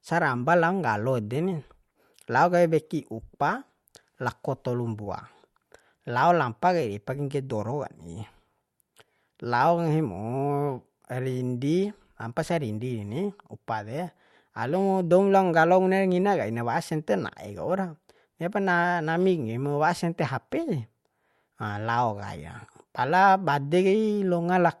saramba lao nggalo ede ni lao kai weki upa lako tolu mbua lao lampa kai ipa kengge doro ani lao kanggahi mu rindi ampa sa rindi ni alu mu doum lao nggalo bune ngina kaina wa'a sente na'e waura heba na nggahimu wa'a sente hp sih laoka gahim pala bade kai longa lako